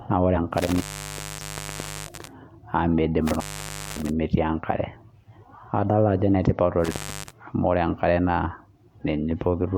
naa ore enkare amu midim metii enkare adolta ajo enetipat amu ore enkare naa ninye pokitoki